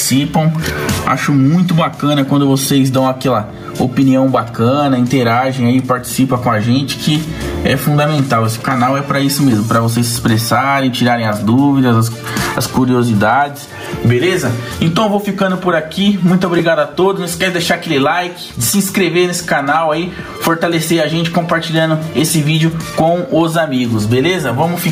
participam. Acho muito bacana quando vocês dão aquela opinião bacana, interagem aí, participa com a gente que é fundamental. Esse canal é para isso mesmo, para vocês se expressarem, tirarem as dúvidas, as, as curiosidades, beleza? Então eu vou ficando por aqui. Muito obrigado a todos. Não esquece de deixar aquele like, de se inscrever nesse canal aí fortalecer a gente compartilhando esse vídeo com os amigos, beleza? Vamos